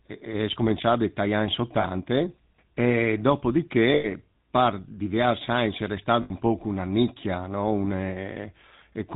è scominciata negli anni 80 e dopodiché par diversi anni è stata un po' una nicchia, no? una,